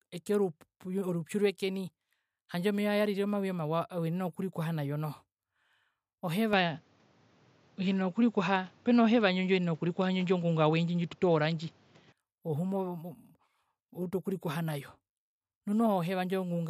eke orupyu orupyu rweke nai handje omeya yarire omeya omawa oyenene okurikoha nayo noho. Oheva uyenena okurikoha pena oheva ndji ndjiuyenena okurikoha indjo ngungawe indji ndjitoora ndji ohumoo mo outu okurikoha nayo nu noho oheva ndjo ngungawe